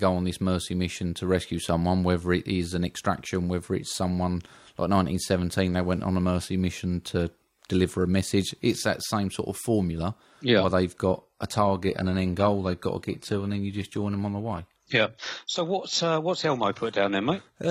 go on this mercy mission to rescue someone, whether it is an extraction, whether it's someone like 1917, they went on a mercy mission to deliver a message. It's that same sort of formula. Yeah. Where they've got a target and an end goal they've got to get to, and then you just join them on the way. Yeah. So what's uh, what's Elmo put down there, mate?